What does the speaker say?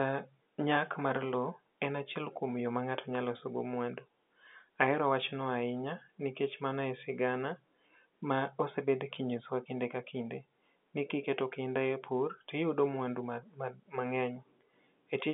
nyak mar lo en achiel kuom yo ma ng'ato nya loso go mwandu. Ahero wachno ahinya nikech mano e sigana ma osebed kinyosowa kinde ka kinde. Ni kiketo kinda e pur, tiyudo mwandu ma mang'eny. E